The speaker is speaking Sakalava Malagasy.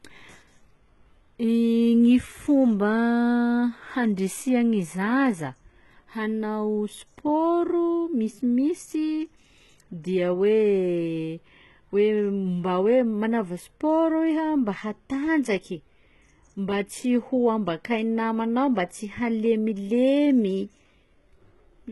Gny fomba handrisia gny zaza hanao sport misimisy dia hoe hoe m- mba hoe manaova sport iha mba hatanjaky, mba tsy ho ambakay namanao, mba tsy halemilemy